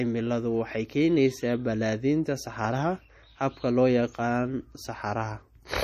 cimiladu waxay keenaysaa balaadhinta saxaraha, habka loo yaqaan saxaraha.